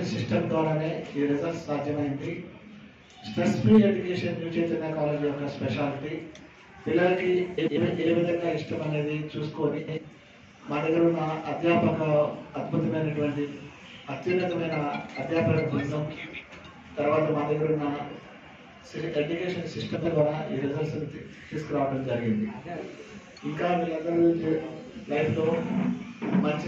system ద్వారానే ఈ results సాధ్యమైంది stress free education new Chaitanya college యొక్క స్పెషాలిటీ పిల్లలకి ఏ ఏ విధంగా ఇష్టం అనేది చూసుకొని మా దగ్గర ఉన్న అధ్యాపక అద్భుతమైనటువంటి అత్యున్నతమైన అధ్యాపక బృందం తర్వాత మా దగ్గర ఉన్న ఎడ్యుకేషన్ సిస్టమ్ ద్వారా ఈ రిజల్ట్స్ తీసుకురావడం జరిగింది ఇంకా మీరందరూ లైఫ్లో మంచి